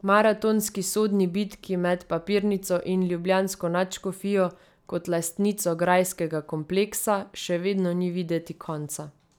Maratonski sodni bitki med papirnico in ljubljansko nadškofijo kot lastnico grajskega kompleksa še vedno ni videti konca.